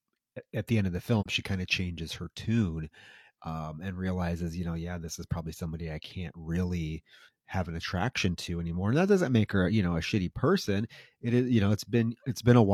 at the end of the film, she kind of changes her tune um, and realizes, you know, yeah, this is probably somebody I can't really have an attraction to anymore. And that doesn't make her, you know, a shitty person. It is, you know, it's been it's been a